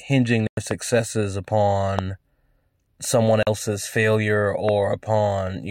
hinging their successes upon someone else's failure or upon,